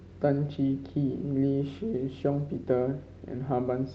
Tan Cheng Kee Lee Shih Shiong Peter and Harbans